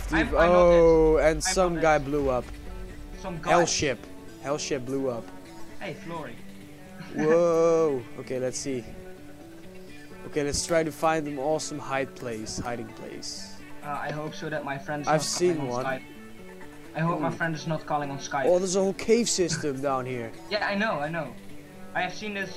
after. i oh, and I'm some guy blew up. Some guy. Hell ship. Hell ship blew up. Hey, Flory. Whoa. Okay, let's see. Okay, let's try to find an awesome hide place, hiding place. Uh, I hope so that my friends. I've seen one. Skype. I hope my friend is not calling on Skype. Oh, there's a whole cave system down here. Yeah, I know, I know. I have seen this